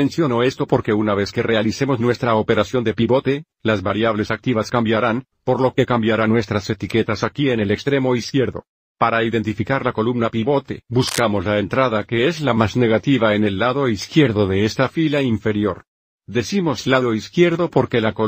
Menciono esto porque una vez que realicemos nuestra operación de pivote, las variables activas cambiarán, por lo que cambiarán nuestras etiquetas aquí en el extremo izquierdo. Para identificar la columna pivote, buscamos la entrada que es la más negativa en el lado izquierdo de esta fila inferior. Decimos lado izquierdo porque la